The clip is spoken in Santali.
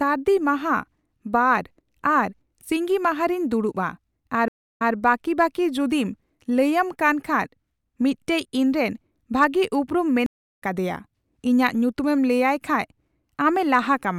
ᱥᱟᱨᱫᱤ ᱢᱟᱦᱟ ᱵᱟᱨ ᱟᱨ ᱥᱤᱸᱜᱤ ᱢᱟᱦᱟᱨᱤᱧ ᱫᱩᱲᱩᱵᱼᱟ ᱾ ᱟᱨ ᱵᱟᱠᱤ, ᱵᱟᱠᱤ ᱡᱩᱫᱤᱢ ᱞᱟᱹᱭᱟᱢ ᱠᱟᱱ ᱠᱷᱟᱡ ᱢᱤᱫᱴᱮᱡ ᱤᱧᱨᱮᱱ ᱵᱷᱟᱜᱤ ᱩᱯᱨᱩᱢ ᱢᱮᱱᱟᱭ ᱟᱠᱟᱫᱮᱭᱟ ᱾ ᱤᱧᱟᱹᱜ ᱧᱩᱛᱩᱢᱮᱢ ᱞᱟᱹᱭᱟᱭ ᱠᱷᱟᱡ ᱟᱢᱮ ᱞᱟᱦᱟ ᱠᱟᱢᱟ